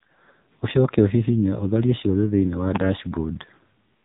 ũcoke ũhihinye ũtharie ciothe thĩinĩ wa dashboard